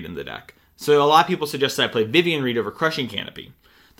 in the deck. So a lot of people suggest that I play Vivian Reed over Crushing Canopy. The